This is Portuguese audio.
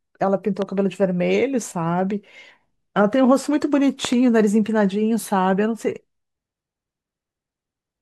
ela pintou o cabelo de vermelho, sabe? Ela tem um rosto muito bonitinho, nariz empinadinho, sabe? Eu não sei,